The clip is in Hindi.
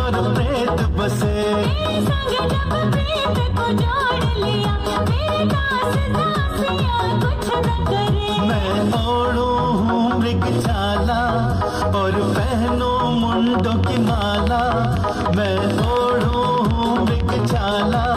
बसे संग जब प्रेत को जोड़ लिया पहनो मुंडों की माला मैं हूँ बिक छाला